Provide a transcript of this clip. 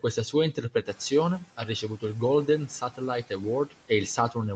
questa sua interpretazione ha ricevuto il Golden Satellite Award ed il Saturn